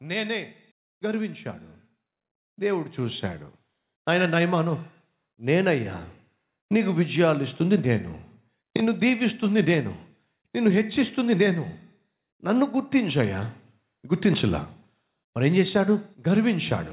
నేనే గర్వించాడు దేవుడు చూశాడు ఆయన నయమాను నేనయ్యా నీకు విజయాలు ఇస్తుంది నేను నిన్ను దీవిస్తుంది నేను నిన్ను హెచ్చిస్తుంది నేను నన్ను గుర్తించయ్యా గుర్తించలా మరేం చేశాడు గర్వించాడు